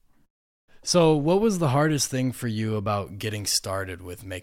So, what was the hardest thing for you about getting started with making